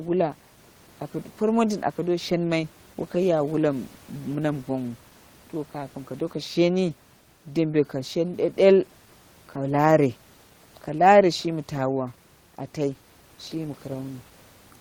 wula, pordondai aka do shen mai wo kai ya wula mina mi gwang. To kafin ka doko sheni, dembe ka shen ɗeɗel ka lare, ka lare shimi tawa, alai shimi krauni.